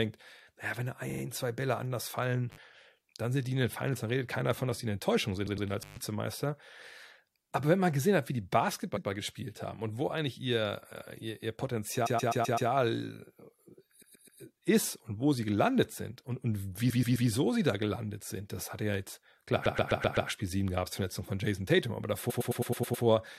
denkt, naja, wenn da ein, zwei Bälle anders fallen, dann sind die in den Finals, dann redet keiner davon, dass die eine Enttäuschung sind als Vizemeister. Aber wenn man gesehen hat, wie die Basketball gespielt haben und wo eigentlich ihr, äh, ihr, ihr Potenzial äh, ist und wo sie gelandet sind und, und wieso sie da gelandet sind, das hatte ja jetzt, klar, Spiel 7 gab es Verletzung von Jason Tatum, aber davor